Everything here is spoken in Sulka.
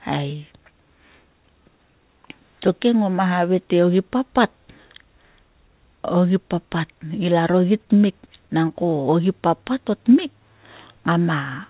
ei. Tokhe ngoma havai te ogipapat ogi papat ila ro gi tmik nangko o gi papat a tmik ngama